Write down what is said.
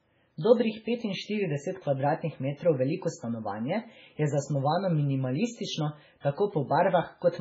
Dobrih petinštirideset kvadratnih metrov veliko stanovanje je zasnovano minimalistično, tako po barvah kot